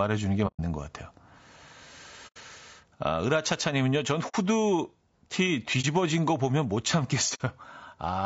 말해주는 게 맞는 것 같아요. 아, 으라차차님은요. 전 후드티 뒤집어진 거 보면 못 참겠어요.